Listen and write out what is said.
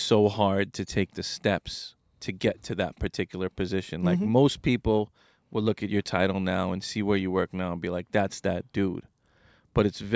so hard to take the steps to get to that particular position. Like mm-hmm. most people will look at your title now and see where you work now and be like, that's that dude. But it's